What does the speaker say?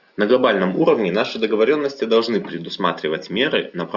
На глобальном уровне наши договоренности должны предусматривать меры,